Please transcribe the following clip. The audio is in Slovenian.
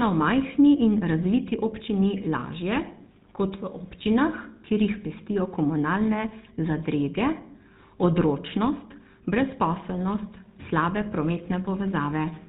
v majhni in razviti občini lažje kot v občinah, kjer jih pestijo komunalne zadrege, odročnost, brezposelnost, slabe prometne povezave?